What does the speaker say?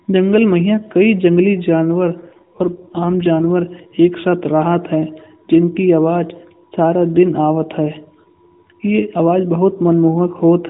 जंगल मा या कई जंगली जानवर और आम जानवर एक साथ रहत है। जिनकी आवाज सारा दिन आवत है। ये आवाज बहुत ही मनमोहक होवत